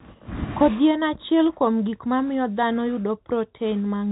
Kodhi en achiel kuom gik mamiyo dhano yudo protein